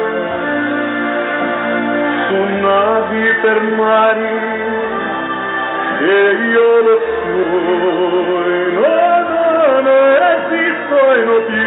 Su navi per mari, e io lo so, e non esisto e non